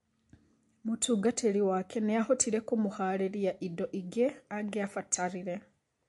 Mũtungatĩri wake nĩahotire kũmũharĩria indo ingĩ angiabatarire.